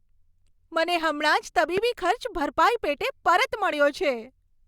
મને હમણાં જ તબીબી ખર્ચ ભરપાઈ પેટે પરત મળ્યો છે.